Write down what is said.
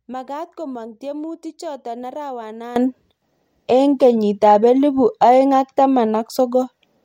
Makat komong tiemutik jotok arawana eng ekenyit elibu aeng ak taman ak sokol.